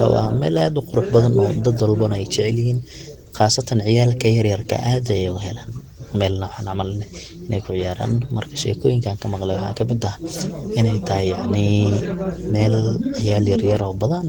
wa meel aad uqurux badan oo dad walbana ey jecelyihin qasatan ciyalka yaryarka ah aad ayey ogahelan meel nocan cml in ey kuciyaran marka shekoyinka an kamaqle waxa kamid ah in tahay yacni meel ciyal yaryar oo badan